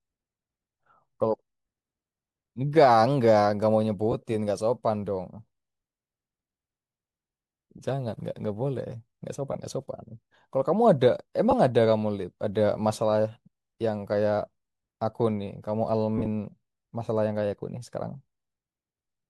Enggak, enggak, enggak mau nyebutin, enggak sopan dong. Jangan, enggak, enggak boleh. Enggak sopan, enggak sopan. Kalau kamu ada, emang ada kamu, Lip, ada masalah yang kayak aku nih. Kamu alamin masalah yang kayak aku nih sekarang.